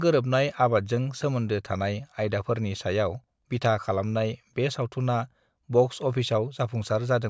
गोरोबनाय आबादजों सोमोन्दो थानाय आयदाफोरनि सायाव बिथा खालामनाय बे सावथुना बक्स अफिसाव जाफुंसार